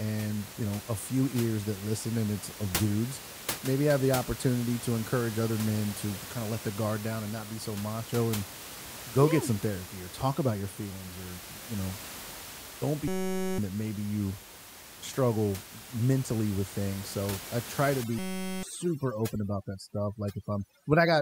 and you know a few ears that listen, and it's uh, dudes. Maybe have the opportunity to encourage other men to kind of let the guard down and not be so macho and go yeah. get some therapy or talk about your feelings or you know don't be that maybe you struggle mentally with things so i try to be super open about that stuff like if i'm when i got